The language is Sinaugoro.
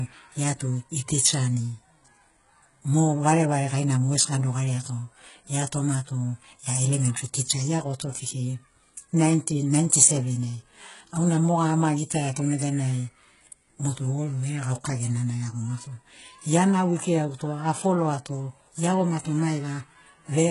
gia tu e tichani mo varevare gaina mogesina adogariato gia toma tu gia elementri ticha eagoto kekei 1997 ai auna moga amagitaiato neganai motu mo veregauka genana eagomato giana au ekiraguto afoloa to eagomato maiga